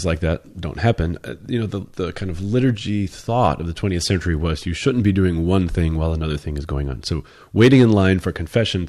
like that don't happen. Uh, you know, the, the kind of liturgy thought of the 20th century was you shouldn't be doing one thing while another thing is going on. So, waiting in line for confession,